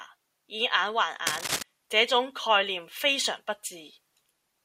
牙，以眼還眼，這種概念非常不智